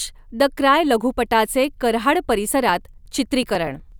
the cry लघुपटाचे कऱ्हाड परिसरात चित्रीकरण